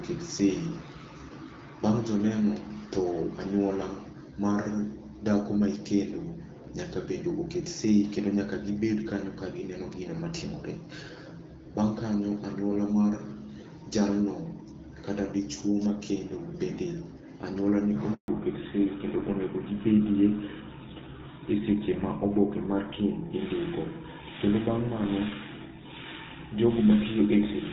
oket seyi. Bang' joneno, to anyuola mar dhako ma ikendo nyaka bende oket seyi kendo nyaka gibedo kanyo ka gineno gino matimore. Bang' kanyo, anyuola mar jalno kata dichuo ma kendo bende anyuola ne onego oket seyi kendo onego gibedie e seche ma oboke mar keny indiko. Kendo bang' mano, jogo matiyo e sirkal,